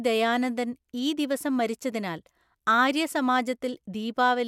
ദയാനന്ദന്‍ ഈ ദിവസം മരിച്ചതിനാൽ ആര്യസമാജത്തിൽ ദീപാവലി